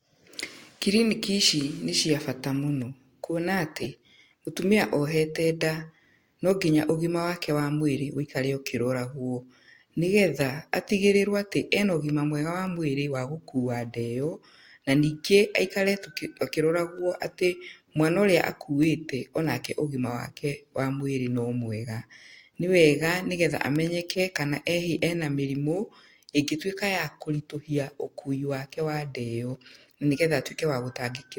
Kiriniki ici nĩ cia bata mũno. Kuona atĩ, mũtumia ohete nda, no nginya ũgima wake wa mwĩrĩ, wĩikare ũkĩroragwo. Nĩgetha, atigĩrĩrwo atĩ, ena ũgima mwega wa mwĩrĩ wa gũkuua nda ĩyo, na ningĩ aikare akĩroragwo atĩ, mwana ũrĩa akuĩte, onake ũgima wake wa mwĩrĩ no mwega. Nĩ wega nĩgetha amenyeke kana ena mĩrimũ, ĩngĩtuĩka ya kũritũhia ũkuui wake wa nda ĩyo. Na nĩgetha atuĩke wa gũtangĩkĩrwo